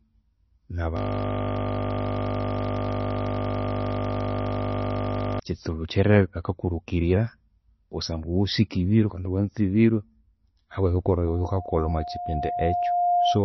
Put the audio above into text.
nabandu ekyitsibu kyirebe, bakakurukirira kusangwa ghusikibirwe kandi wanzibirwe ahabwa ebikorwa byaghu ebyaghukakolha omwakyipindi ekyu. So